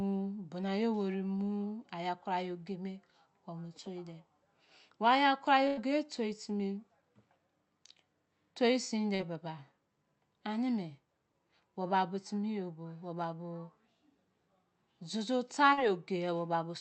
mu, bena yo wari mu. aya kurai oge me, o mu toi de wa aya kurai oge omu toi timi toi sin de boba, ane me, owa bo timi yo owa bo souson tori oge oba bo